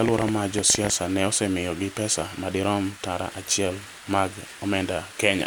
mar Jo-Siasa ne osemiyogi pesa madirom tara achiel mag omenda Kenya.